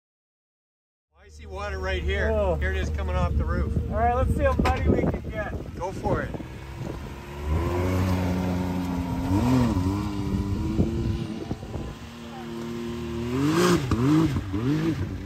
Look. Well, I see water right here. Oh. Here it is coming off the roof. All right, let's see how muddy we can get. Go for it. Uhum.